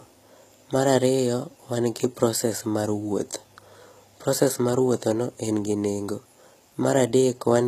Marariyo, wan gi process mar wuoth. Process mar wuothono, en gi nengo. Maradek wangi